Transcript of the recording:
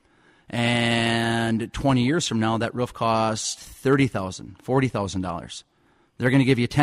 And 20 years from now, that roof costs $30,000, $40,000. They're going to give you 10